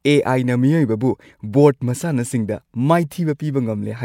AI ꯅ ꯃꯤꯑꯣꯏꯕꯕꯨ ꯕꯣꯔꯗ ꯃꯁꯥꯟꯅꯁꯤꯡꯗ ꯃꯥꯏꯊꯤꯕ ꯄꯤꯕ ꯉꯝꯂꯦ